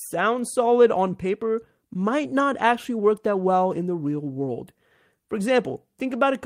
sound solid on paper might not actually work that well in the real world. For example, think about a